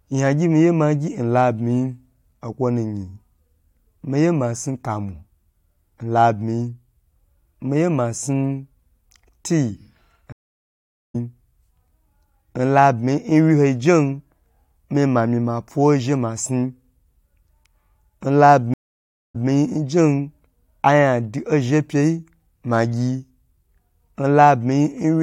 Ya gyi miye ma gyi n nabmiyi okwonu yin miye ma sni kamu miye ma sni tea yi n wyi hoi njen miy ma mi pwo ozhe ma sni nlabmiyi njen ayin adu ozhe pye yi magyi n labmiyi nwyi